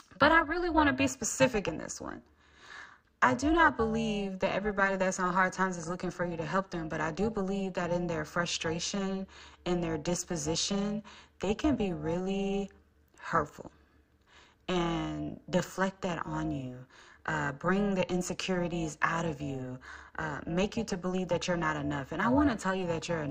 But I really want to be specific in this one. I do not believe that everybody that's on hard times is looking for you to help them, but I do believe that in their frustration, in their disposition, they can be really hurtful and deflect that on you. Uh, bring the insecurities out of you, uh, make you to believe that you're not enough. And I want to tell you that you're